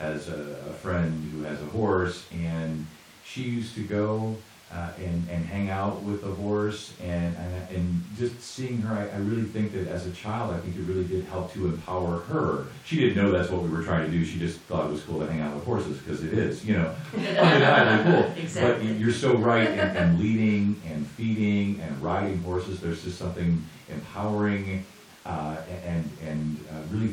has a, a, friend who has a horse, and she used to go uh, and and hang out with the horse, and and and just seeing her, I, I, really think that as a child, I think it really did help to empower her. She didn't know that's what we were trying to do. She just thought it was cool to hang out with horses because it is, you know, undeniably cool. exactly. But you're so right in, in leading and feeding and riding horses. There's just something empowering uh, and and uh, really